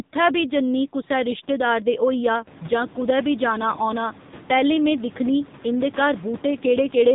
जित्थै बी जन्नी कुसै रिश्तेदार दे होइया जां कुदै बी जाना औना पैह्‌लें में दिक्खनी इंदे घर बूह्टे केह्ड़े केह्ड़े